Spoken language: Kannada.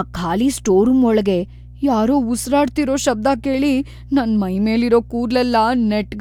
ಖಾಲಿ ಸ್ಟೋರ್‌ ರೂಂ ಒಳ್ಗೆ ಯಾರೋ ಉಸಿರಾಡ್ತಿರೋ ಶಬ್ದ ಕೇಳಿ ನನ್ ಮೈಮೇಲಿರೋ ಕೂದ್ಲೆಲ್ಲ ನೆಟ್ಗಾಗ್‌